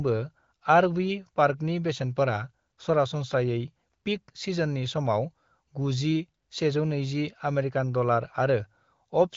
RV. पार्कनि बेसेनफोरा सरासनस्रायै पीक सिजननि समाव 90-120 आमेरिकान डलार आरो